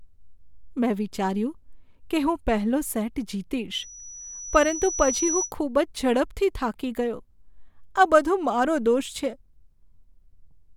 મેં વિચાર્યું કે હું પહેલો સેટ જીતીશ, પરંતુ પછી હું ખૂબ જ ઝડપથી થાકી ગયો. આ બધો મારો દોષ છે.